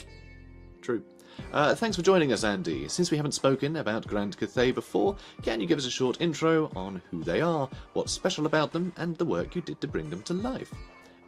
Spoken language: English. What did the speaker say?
True. Uh, thanks for joining us, Andy. Since we haven't spoken about Grand Cathay before, can you give us a short intro on who they are, what's special about them, and the work you did to bring them to life?